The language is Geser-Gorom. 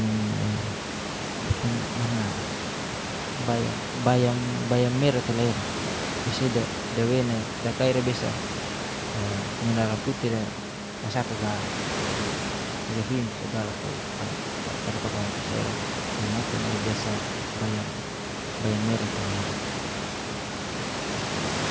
e utan manla bayam bayam bayam mera tela ira, biasa iwa da dawei nai daka ira biasa a nirara futi ra nasaka galak. jadi tagafin kita galak kalo panya ta taroka panyakit sa ira nimofun ira biasa bayam bayam mera tela ira.